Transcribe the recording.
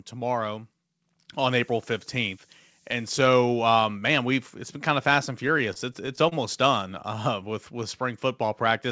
tomorrow on April 15th. And so, um, man, we've it's been kind of fast and furious. It's it's almost done uh, with with spring football practice,